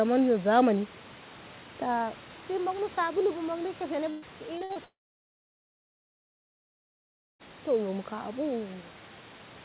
zaman yo zamani ta shi mukno sabulu bi shi mukno shafene bi na ina wato to yumu kaibu.